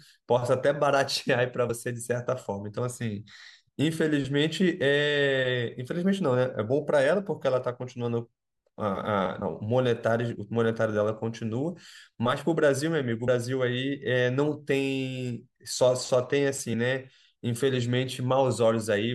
Posso até baratear aí para você de certa forma. Então, assim, infelizmente, é... infelizmente não, né? É bom para ela porque ela está continuando a, a- o monetário, o monetário dela continua. Mas para o Brasil, meu amigo, o Brasil aí é, não tem só só tem assim, né? Infelizmente, maus olhos aí.